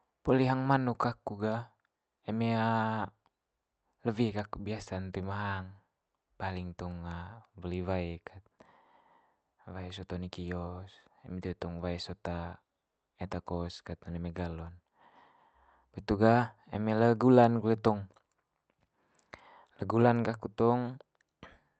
poli hang manuk kaku gah eme le wie gaku toe ma hang paling tong weli wae kat, wae sot one kios eme toe tong wae sot eta kos kat one mai galon. Poli hitu gah eme le gula'n kole tong le gula'n gaku tong